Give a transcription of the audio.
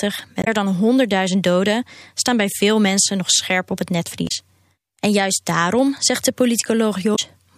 met dan 100.000 doden, staan bij veel mensen nog scherp op het netvlies. En juist daarom, zegt de politicoloog Jovic,